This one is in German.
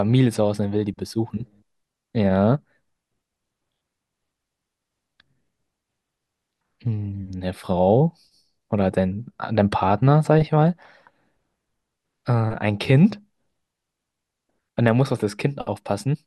Familie zu Hause und will die besuchen. Ja. hm, eine Frau oder dein, dein Partner, sag ich mal, äh, ein Kind und er muss auf das Kind aufpassen,